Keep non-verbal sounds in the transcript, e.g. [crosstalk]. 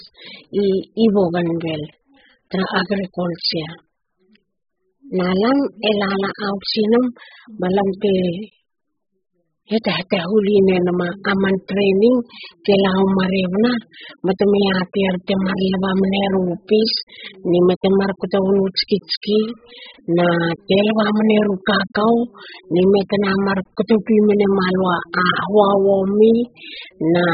i bougainville tra agriculture. Nalam e lala aut sinum balam te [hesitation] hat hata hulin enma aman training kelauma rebna betme yatieri temar lba mneru pis, nime temar kto wonu tski na te lba meru kakao, nime tna mar kto pimne malua a hoa womi